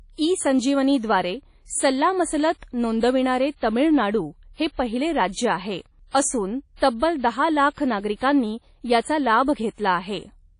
E Sanjeevani द्वारे सल्लामसलत नोंदविणारे तमिळनाडू हे पहिले राज्य आहे, असूऩ तब्बल दहा लाख नागरीकांनी याचा लाभ घेतला आहे.